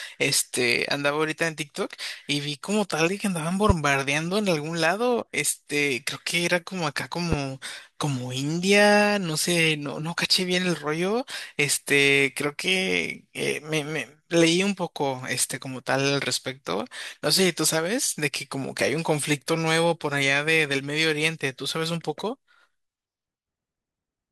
este, andaba ahorita en TikTok y vi como tal de que andaban bombardeando en algún lado. Este, creo que era como acá como, como India, no sé, no, no caché bien el rollo. Este, creo que eh, me, me leí un poco, este, como tal al respecto no sé, ¿tú sabes de que como que hay un conflicto nuevo por allá de, del Medio Oriente? ¿Tú sabes un poco?